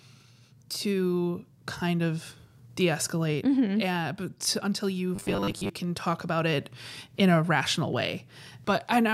to kind of de-escalate mm-hmm. yeah, but until you feel like you can talk about it in a rational way but and i